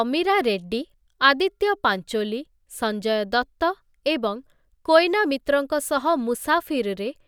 ସମୀରା ରେଡ୍ଡୀ, ଆଦିତ୍ୟ ପାଞ୍ଚୋଲି, ସଞ୍ଜୟ ଦତ୍ତ ଏବଂ କୋଏନା ମିତ୍ରଙ୍କ ସହ ମୁସାଫିରରେ